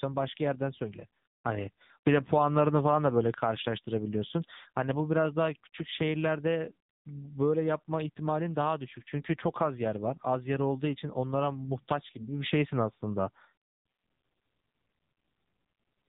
başka yerden söyle. Hani bir de puanlarını falan da böyle karşılaştırabiliyorsun. Hani bu biraz daha küçük şehirlerde böyle yapma ihtimalin daha düşük. Çünkü çok az yer var. Az yer olduğu için onlara muhtaç gibi bir şeysin aslında.